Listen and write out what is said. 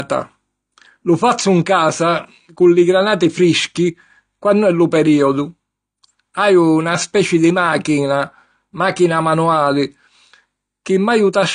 Lu fazzu 'n casa cu li granati frischi, quannu è lu perìodu. Haju na speci di màchina, màchina manuali, chi m'aiuta a